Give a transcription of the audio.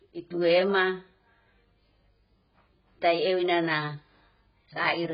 ituema tai eu nana sa